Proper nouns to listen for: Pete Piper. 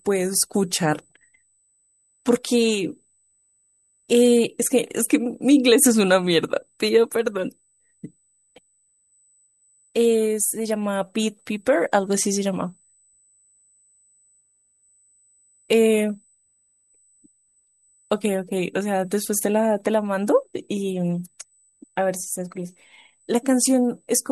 puedo escuchar porque eh, es que, es que mi inglés es una mierda. Pido perdón. Eh, se llama Pete Piper, algo así se llama. Eh, ok, ok. O sea, después te la, te la mando y mm, a ver si estás feliz. La canción es